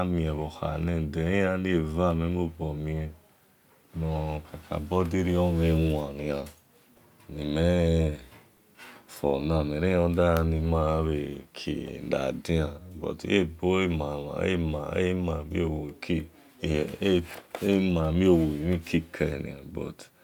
mobor mien nor kaka omhenwan mhelen lenle ebo osabor mae